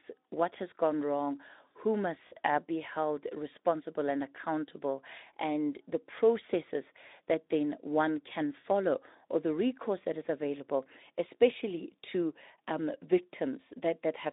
what has gone wrong? who must uh, be held responsible and accountable, and the processes that then one can follow or the recourse that is available, especially to um, victims that, that have